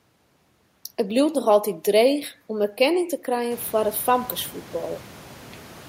It bliuwt noch altyd dreech om erkenning te krijen foar it famkesfuotbal.